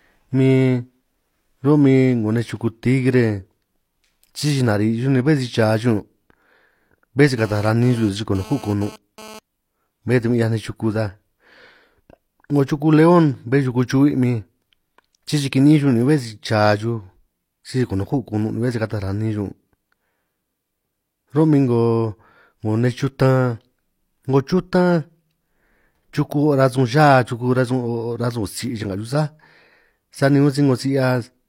ni ro'min 'ngo nej chuku tigre sisi nari' xuj, ni bé si cha xuj ñun' bé si kata ranin xuj ñun' ni si konoko' konun', bé ta 'hiaj nej chuku ta 'ngo chuku león bé chuku chu'hui' min sisi kini'in chuj ñun' ni bé si cha chuj, si konoko' konun' ni bé si kata ranin xuj ñun', ro'min 'ngo nej chutan 'ngo chutan chuku ara' sun cha chuku aran sun o'o' rasun tsi', cha'nga xuj sa'aj sani un si 'ngo si 'hia